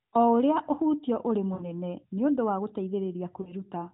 o ũrĩa ũhutio ũrĩ mũnene nĩ ũndũ wa gũteithĩrĩria kwĩruta.